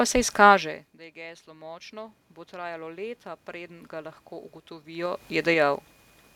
pa se izkaže, da je geslo močno, bo trajalo leta, preden ga lahko ugotovijo, je dejal.